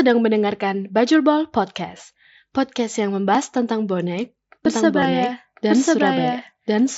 sedang mendengarkan Ball Podcast, podcast yang membahas tentang bonek, persebaya, dan Surabaya.